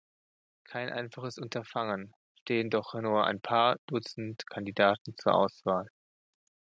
Kein einfaches Unterfangen, stehen doch nur ein paar Dutzend Kandidaten zur Auswahl.